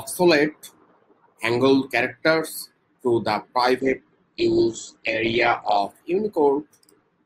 obsolete Hangul characters to the Private Use Area of Unicode.